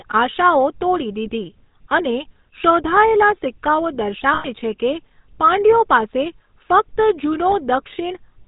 આશાઓ તોડી દીધી, અને શોધાયેલા સિક્કાઓ દર્શાવે છે કે પાંડ્યો પાસે ફક્ત જૂનો દક્ષિણ